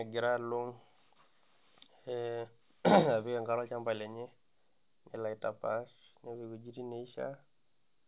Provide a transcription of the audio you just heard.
egira alo apik ankare olchampa lenye, nelo aitapaash apik iwuejitin nishaa,